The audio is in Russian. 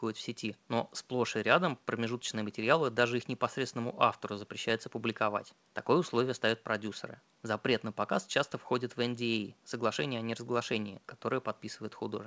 в сети, но сплошь и рядом промежуточные материалы даже их непосредственному автору запрещается публиковать. Такое условие ставят продюсеры. Запрет на показ часто входит в NDA – соглашение о неразглашении, которое подписывает художник.